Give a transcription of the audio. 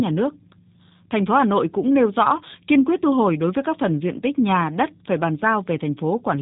nhà nước thành phố Hà Nội cũng nêu rõ kiên quyết thu hồi đối với các phần diện tích nhà đất phải bàn giao về thành phố quản